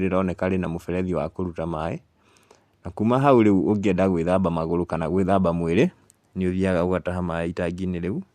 rĩroneka rĩna mũberethi wa kũruta maaĩ. Na kuuma hau rĩu ũngĩenda gwĩthamba magũrũ kana gwĩthamba mwĩrĩ, nĩ ũthiaga ũgataha maaĩ itangi-inĩ rĩu,